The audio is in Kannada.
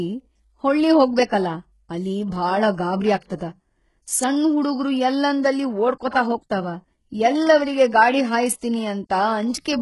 ಹೊಳ್ಳಿಹೊಗಬೇಕಲಾ ಅಲ್ಲಿ ಭಾಳ ಗಾಬ್ರ್ಯಾಗ್ತದ, ಸಣ್‌ ಹುಡುಗ್ರು ಯಲ್ಲಂದಲ್ಲಿ ಓಡ್ಕೋತ ಹೋಗ್ತಾವ, ಯಲ್ಲಿ ಅವ್ರಿಗಿ ಗಾಡಿ ಹಾಯ್ಸತೀನಿ ಅಂತ ಅಂಜ್ಕಿ